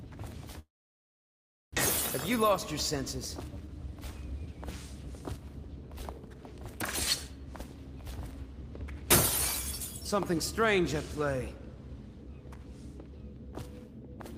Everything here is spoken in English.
Have you lost your senses? Something strange at play.